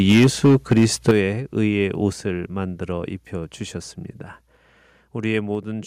예수 그리스도에 의해 옷을 만들어 입혀 주셨습니다. 우리의 모든